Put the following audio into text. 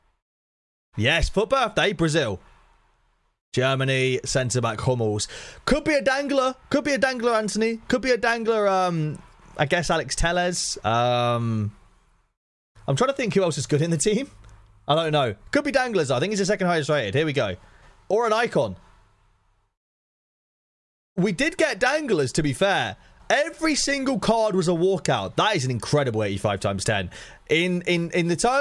Yes, FUT birthday, Brazil. Germany, centre back Hummels. Could be a dangler. Could be a dangler, Antony. Could be a dangler, um, I guess Alex Telles. Um, I'm trying to think who else is good in the team. I don't know. Could be danglers. I think he's the second highest rated. Here we go. Or an icon. We did get danglers, to be fair. Every single card was a walkout. That is an incredible 85 times 10. In in in the terms